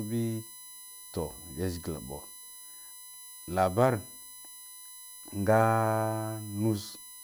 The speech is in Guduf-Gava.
to yizigila mɓo labar nga nub